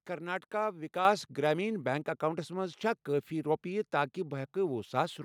Karnataka Vikas Grameen bank اکاونٹَس منٛز چھا کٲفی رۄپیہِ تاکہِ بہٕ ہٮ۪کہٕ وہُ ساس